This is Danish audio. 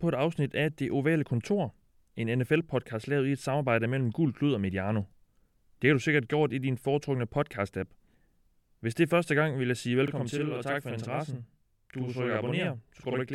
på et afsnit af Det Ovale Kontor, en NFL-podcast lavet i et samarbejde mellem Gul Glød og Mediano. Det har du sikkert gjort i din foretrukne podcast-app. Hvis det er første gang, vil jeg sige velkommen til og tak for interessen. Du kan trykke abonner, så går du ikke